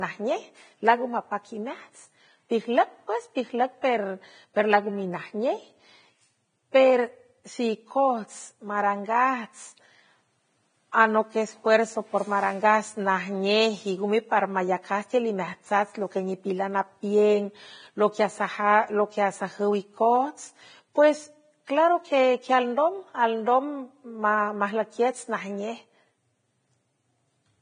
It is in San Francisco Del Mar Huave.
najnej laago mapac imeajts pijlüc pues pijlüc per lango minajnej persi icojts marangajts anoc esfuerso por marangajts najnej y ngume par mayacats tiül imeajtsats lo que nipilan apieng loquie asajüw icoots pues claro ueque alndom alndom majlüiquiüts najnej.